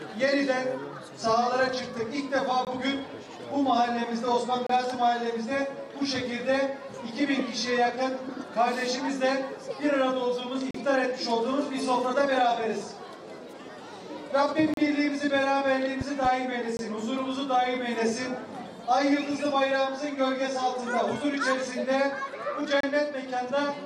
yeniden sahalara çıktık. İlk defa bugün bu mahallemizde, Osman Gazi mahallemizde bu şekilde 2000 kişiye yakın kardeşimizle bir arada olduğumuz, iftar etmiş olduğumuz bir sofrada beraberiz. Rabbim birliğimizi, beraberliğimizi daim eylesin, huzurumuzu daim eylesin. Ay yıldızlı bayrağımızın gölgesi altında, huzur içerisinde bu cennet mekanda